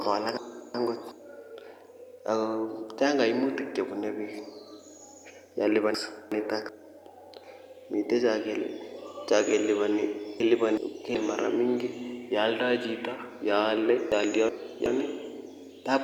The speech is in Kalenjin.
konai kot Ako chang koimutik chebunu bik yon liponi tax miten chon keliponi keliponi mara mingi yoo oldo chito yon ole yon lyon kii